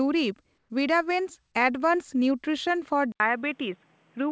ᱫᱩᱨᱤᱵᱽ evidence advanced nutrition for diabetes ᱨᱩᱣᱟᱲᱟᱧ